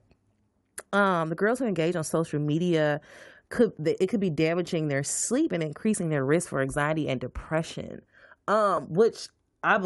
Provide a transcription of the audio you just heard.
um the girls who engage on social media could it could be damaging their sleep and increasing their risk for anxiety and depression. Um, which I